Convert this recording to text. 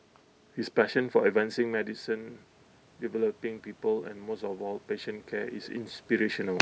his passion for advancing medicine developing people and most of all patient care is inspirational